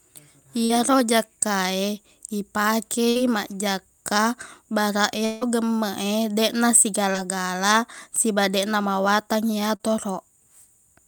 iyaro jakka e ipakei maqjakka baraq gemmeq e deqna sigala-gala siba deqna mawatang iyatoroq